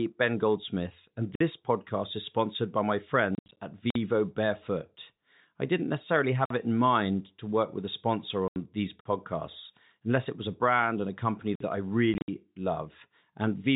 Ben Goldsmith, and this podcast is sponsored by my friends at Vivo Barefoot. I didn't necessarily have it in mind to work with a sponsor on these podcasts, unless it was a brand and a company that I really love, and Vivo